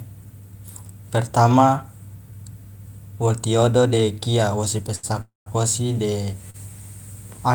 pertama wo tiodo de kia wosi pesakosi de